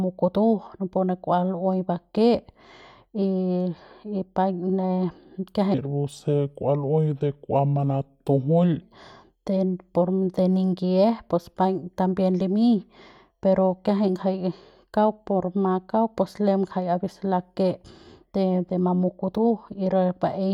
kutu napu ne kua lu'ui bake y y paiñ ne kiajai rapu se kua lu'ui de kua manatujuil de por de ningie pues paiñ también limiñ pero kiajai ngjai kauk por ma kauk pues lembe aveces lake de de mamu kutu y re baei